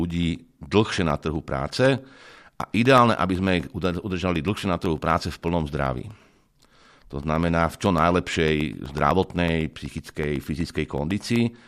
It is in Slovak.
ľudí dlhšie na trhu práce a ideálne, aby sme ich udržali dlhšie na trhu práce v plnom zdraví. To znamená v čo najlepšej zdravotnej, psychickej, fyzickej kondícii,